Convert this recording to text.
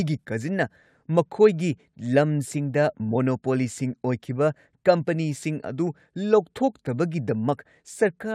ꯑꯩꯒꯤ ꯀꯖꯤꯟꯅ ꯃꯈꯣꯏꯒꯤ ꯂꯝꯁꯤꯡꯗ ꯃꯣꯅꯣꯄꯣꯂꯤꯁꯤꯡ ꯑꯣꯏꯈꯤꯕ ꯀꯝꯄꯅꯤꯁꯤꯡ ꯑꯗꯨ ꯂꯧꯊꯣꯛꯇꯕꯒꯤꯗꯃꯛ ꯁꯔꯀꯥꯔꯗ